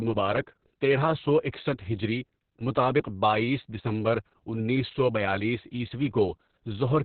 المبارک تیرہ سو اکسٹھ ہجری مطابق بایس ؍دسمبر انیس سو بیالیس عیسوی کو ظہر